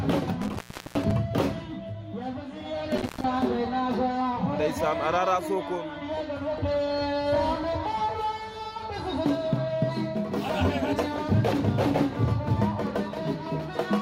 ndeysaan Arara Sokone